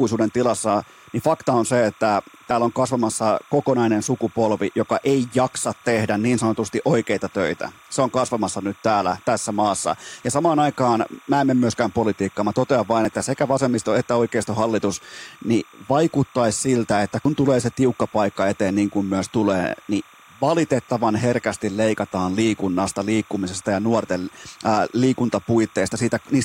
aikuisuuden tilassa, niin fakta on se, että täällä on kasvamassa kokonainen sukupolvi, joka ei jaksa tehdä niin sanotusti oikeita töitä. Se on kasvamassa nyt täällä tässä maassa. Ja samaan aikaan mä en myöskään politiikkaan. Mä totean vain, että sekä vasemmisto että oikeistohallitus niin vaikuttaisi siltä, että kun tulee se tiukka paikka eteen niin kuin myös tulee, niin valitettavan herkästi leikataan liikunnasta, liikkumisesta ja nuorten ää, liikuntapuitteista, siitä, niistä